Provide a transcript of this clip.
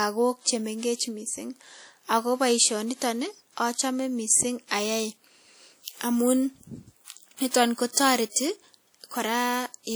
lagok che mengech mising. Ako boisionitoni achame mising ayai amun niton ko toreti kora